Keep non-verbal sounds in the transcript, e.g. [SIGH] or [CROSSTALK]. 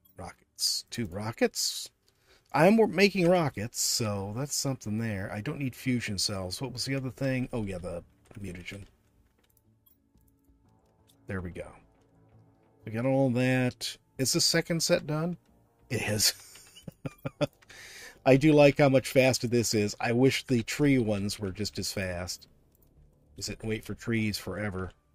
rockets. Two rockets? I'm making rockets, so that's something there. I don't need fusion cells. What was the other thing? Oh, yeah, the mutagen. There we go. We got all that. Is the second set done? It is. [LAUGHS] I do like how much faster this is. I wish the tree ones were just as fast. Is it wait for trees forever?